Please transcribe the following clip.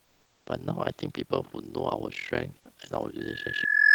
but now I think people who know our strength and our relationship